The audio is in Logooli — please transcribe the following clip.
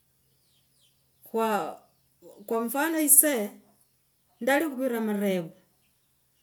Khwa kwa mfano ise, ndali khuvira amarevo,